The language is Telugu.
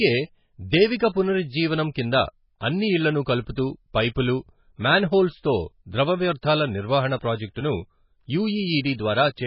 దేవిక పునరుజ్జీవనం కింద అన్ని ఇళ్లను కలుపుతూ పైపులు, మ్యాన్హోల్స్తో ద్రవ వ్యర్థాల నిర్వహణ ప్రాజెక్టును యూఈఈడీ ద్వారా